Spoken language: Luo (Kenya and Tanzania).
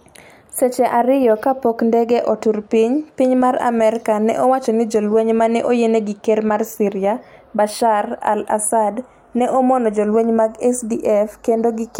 Seche ariyo kapok ndege otur piny, piny Amerka ne owacho ni jolweny mane oyiene gi ker mar Syria Bashar al-Assad ne omono jolweny mag SDF kendo